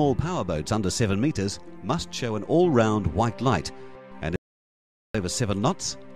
powerboats under 7 metres must show an all-round white light and if over 7 knots,